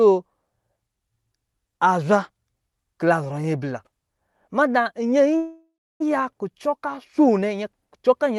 so azwa kɔ lazɔrɔ nyi blila kucɔ kɔ nyɛ